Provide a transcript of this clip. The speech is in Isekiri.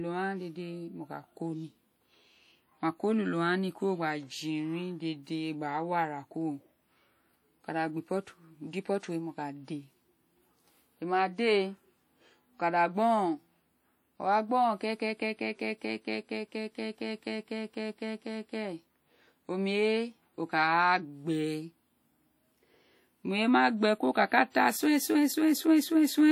ghaan dede mo ka koni mo ma ko elilo ghaan ní kuro gba jirin bi dede gba wi ara kuro mo ka da guwi pottu ude pottu mo ka de mo ma de o ka da gboron o wa gboron ke ke ke ke ke ke ke ke omí we o ka gbé omí we ma gbé kuro